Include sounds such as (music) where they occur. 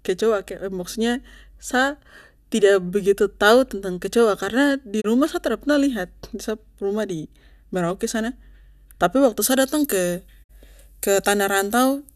kecoak (hesitation) maksudnya sa tidak begitu tau tentang kecok karena di rumah sa tra pernah lihat di sap rumah di merauke sana tapi waktu sa datang ke ke tanah rantau